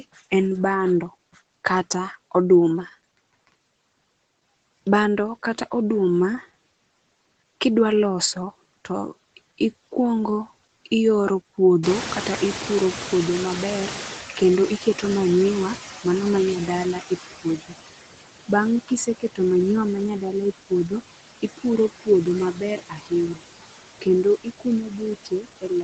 en bando kata oduma. Bando kata oduma kidwa loso to ikuongo iyoro puodho kata ipuro puodho maber kendo iketo manyiwa mano manyadala e puodho. Bang kiseketo manyiwa manyadala e puodho ipuro puodho maber ahinya kendo ikunyo buche e laini,